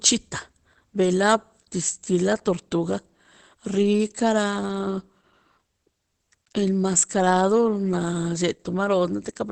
biwchitan belaa distiḻa tortuga rri karaa el mascarado naꞌ llet marotlə "inteligible"